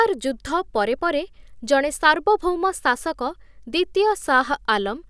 ଯୁଦ୍ଧ ପରେ ପରେ, ଜଣେ ସାର୍ବଭୌମ ଶାସକ, ଦ୍ୱିତୀୟ ଶାହ ଆଲମ,